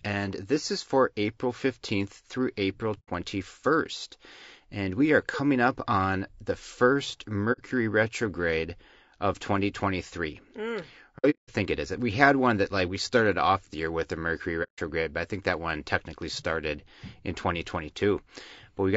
and this is for April 15th through April 21st. And we are coming up on the first Mercury retrograde of 2023. Mm or at least I think it is. We had one that like we started off the year with a Mercury retrograde, but I think that one technically started in 2022. But we